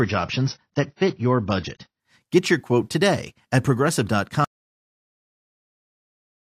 options that fit your budget. Get your quote today at progressive.com